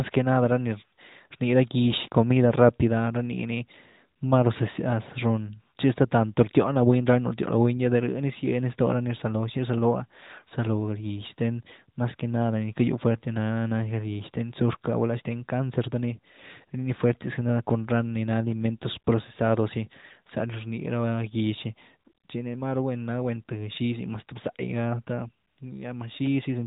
mas que nada rá ni rnii ra gýx comida rápida, ra nii ni máru zëzyas rún, tchi hasta tanto rtyóhny la buny, ranu rtióh ni la buny’gy ah de rëh ni zied sto rani rzaloo, ¿xi rzaloo’ah? Rzaloo galgyx xten mas que nada nii ckagýw fuertias ná’ah na galgyx xten zurc ah, gulá xten cáncer te nini fuertias na cun rani nani alimentos procesados gy, za ni rnii ra gyx gy, xini máru guen, ná guen th xigazy, mas th bzá’gy ah thë, nii ah mas xi zy